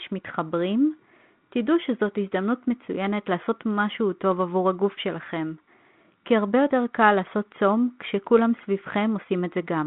מתחברים, תדעו שזאת הזדמנות מצוינת לעשות משהו טוב עבור הגוף שלכם. כי הרבה יותר קל לעשות צום כשכולם סביבכם עושים את זה גם.